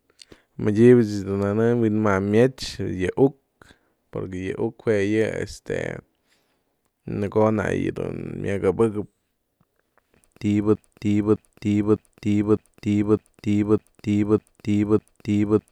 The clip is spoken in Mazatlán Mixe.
Mëdyabë ech dun nëne'ëm wynmañmetyë yë uk porque yë uk jue yë este në ko'o na'ak yë dun mya'ak abëkë'ëp ti'iba